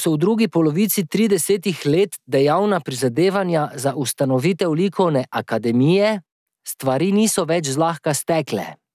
so v drugi polovici tridesetih let dejavna prizadevanja za ustanovitev likovne akademije, stvari niso več zlahka stekle.